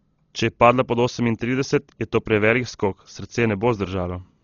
Če je padla pod osemintrideset, je to prevelik skok, srce ne bo zdržalo.